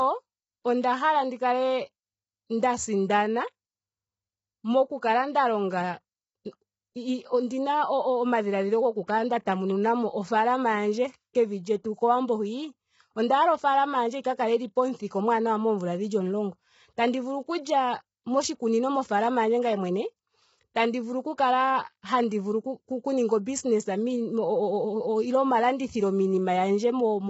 onda hala ndi kale nda sindana moku kala nda longa ii- ondina o- omadhiladhilo goku kala nda tanununamo ofaalama yandje kevi lyetu kowambo hwii. Onda hala ofaalama yandje yi ka kale yili pomuthika omwaanawa moomvula dhili omulongo. Tandi vulu okulya moshikunino mofaalama yandje ngame mwene. tandi vulu oku kala handi vulu oku- oku ninga o business miii o- o- nenge omalandithilo miinima yandje